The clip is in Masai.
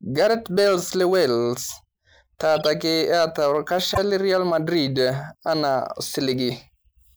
Gareth Bale le wales le wales taata ake eeta orkocha le Real madrid enaa osiligi